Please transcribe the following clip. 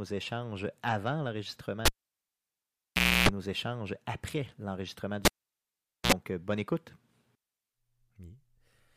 échanges avant l'enregistrement nos échanges après l'enregistrement du Donc, euh, bonne écoute.